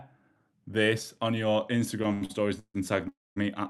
this on your Instagram stories and tag me at